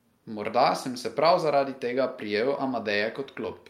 Morda sem se prav zaradi tega prijel Amadeje kot klop.